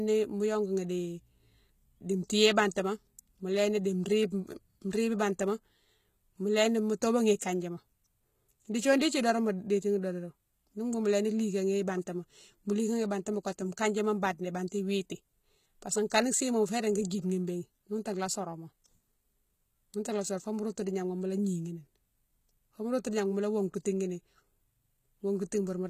léni mo yongouni di tiyé bantima mo léni di ripe, ripe bantima mo léni mo toboni kandjima dékdi yo dékdi doron mo détini doron ni boughoune mo léni ligéghi bantima mo ligéghi bantima mo kotouni kandjima bade ni, ibanti witi parce que ikani sima mo fé régui djikni béne, wouté la soramo, wouté la soramo fo mo rotou di gnama mola gnini ni, fo mo rotou di gnama mola wongoutini ni, wongoutine bourou mo